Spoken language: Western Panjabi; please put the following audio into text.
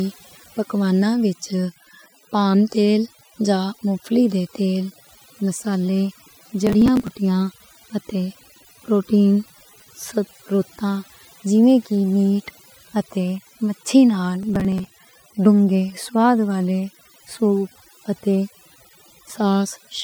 پکوان وچ پام تیل اتے مفلّی دا تیل۔ مصالحے، جھڑیاں بُوٹیاں اتے پروٹین دے سُتر، جیویں کہ گوشت اتے مچھّی نال بنے ڈُنگے سواد والے سُوپ اتے ساس